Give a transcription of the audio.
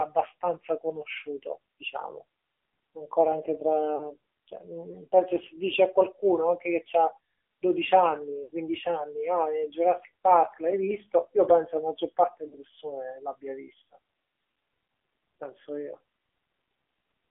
abbastanza conosciuto, diciamo ancora anche tra, cioè, mm, penso se dice a qualcuno anche che ha 12 anni, 15 anni, ah, eh, Jurassic Park l'hai visto? Io penso la maggior parte delle persone l'abbia vista, penso io.